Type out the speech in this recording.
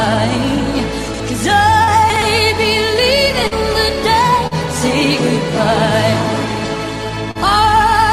Cause I believe in the day. Say goodbye. Our